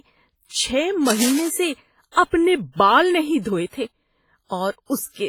چھ مہینے سے اپنے بال نہیں دھوئے تھے اور اس کے